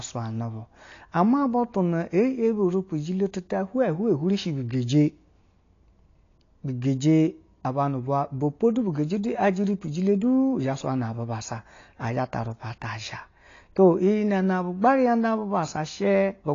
suyine bu, amabutu na nge yebi urupe jile she hwee hulee shebu haje buhaje abu nu bula ibepo dugaje iyaje urupe jile du azha ta rupe ata zhaa to nene bu gbare ya nda bubassu shɛ